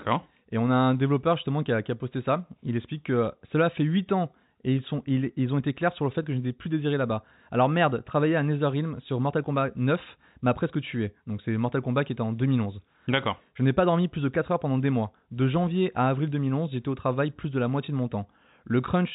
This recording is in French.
d'accord. Et on a un développeur justement qui a, qui a posté ça. Il explique que cela fait 8 ans et ils, sont, ils, ils, ont été clairs sur le fait que je n'étais plus désiré là-bas. Alors merde, travailler à Netherrealm sur Mortal Kombat 9 m'a presque tué. Donc c'est Mortal Kombat qui était en 2011. D'accord. Je n'ai pas dormi plus de 4 heures pendant des mois. De janvier à avril 2011, j'étais au travail plus de la moitié de mon temps. Le crunch